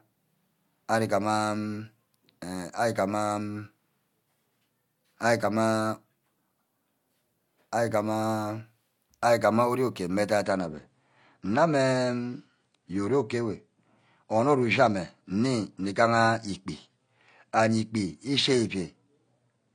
aregama orie-okay mme ededane ame. nne amme yoro-okay ewe onod ushi ame nni nnìgaha ikpi. and íkpi